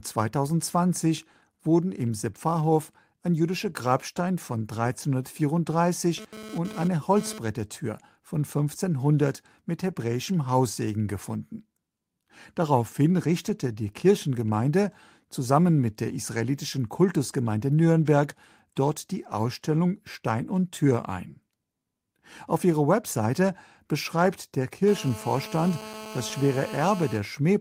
2020 wurden im Sebalder Pfarrhof ein jüdischer Grabstein von 1334 und eine Holzbrettertür von 1500 mit hebräischem Haussegen gefunden. Daraufhin richtete die Kirchengemeinde zusammen mit der israelitischen Kultusgemeinde Nürnberg dort die Ausstellung Stein und Tür ein. Auf ihrer Webseite beschreibt der Kirchenvorstand das schwere Erbe der